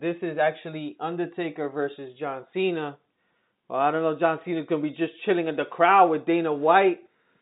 this is actually Undertaker versus John Cena. Well, I don't know. John Cena gonna be just chilling in the crowd with Dana White